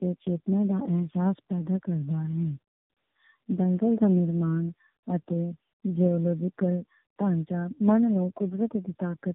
خیتھ، میں آء از سپیکٹکل۔ اوایل تھل تھونیا مانتے، جیلتھکا تیانا مانیا، اکریتے تھا